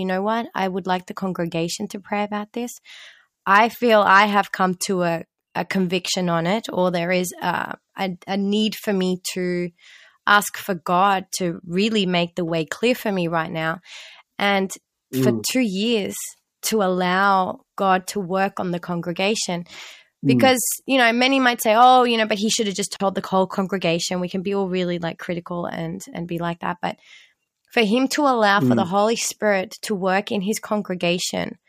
know what, I would like the congregation to pray about this. I feel I have come to a, a conviction on it, or there is a, a, a need for me to ask for God to really make the way clear for me right now. And mm. for two years, to allow God to work on the congregation. Mm. Because, mm. you know, many might say, oh, you know, but he should have just told the whole congregation. We can be all really like critical and and be like that. But for him to allow mm. for the mm. Holy Spirit to work in his congregation